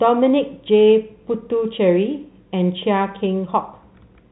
Dominic J Puthucheary and Chia Keng Hock